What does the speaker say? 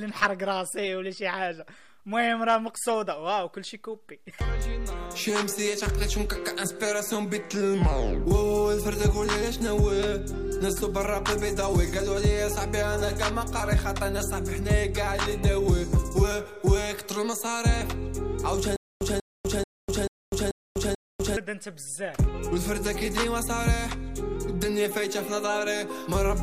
نحرق راسي ولا شي حاجه المهم راه مقصوده واو كلشي كوبي شمسية عقلتهم كاكا انسبيراسيون بيت الماء الفرده قولي قول لي شنو نزلو بالراب البيضاوي قالوا لي صاحبي انا كاع ما قاري خاطرنا صاحبي حنايا كاع اللي داوي و و كثر المصاريف عاوتاني الفردة انت بزاف والفردة كيدي مصاريف الدنيا فايته في نظري مرة